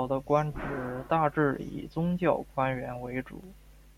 的官职大致以宗教官员为主。